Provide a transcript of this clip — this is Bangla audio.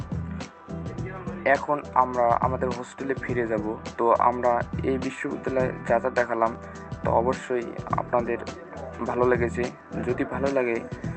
এখন আমরা আমাদের হোস্টেলে ফিরে যাব তো আমরা এই বিশ্ববিদ্যালয়ে যা যা দেখালাম তো অবশ্যই আপনাদের ভালো লেগেছে যদি ভালো লাগে